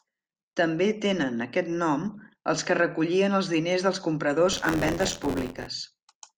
També tenien aquest nom els que recollien els diners dels compradors en vendes públiques.